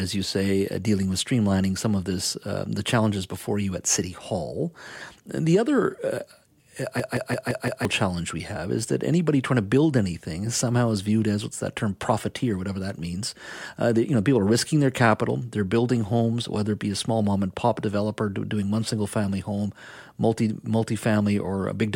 as you say, uh, dealing with streamlining some of this, um, the challenges before you at City Hall. And the other uh, I challenge we have is that anybody trying to build anything somehow is viewed as what's that term, profiteer, whatever that means. Uh, that, you know, people are risking their capital. They're building homes, whether it be a small mom and pop developer do, doing one single family home, multi multi-family, or a big